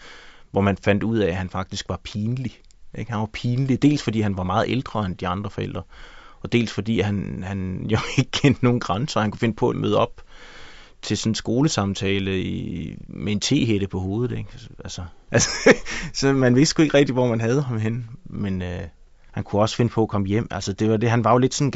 hvor man fandt ud af, at han faktisk var pinlig. Ikke? Han var pinlig, dels fordi han var meget ældre end de andre forældre, og dels fordi han, han jo ikke kendte nogen grænser. Han kunne finde på at møde op til sådan en skolesamtale i, med en tehætte på hovedet. Ikke? Altså, altså, altså så man vidste ikke rigtigt, hvor man havde ham hen. Men øh, han kunne også finde på at komme hjem. Altså, det var det, han var jo lidt sådan en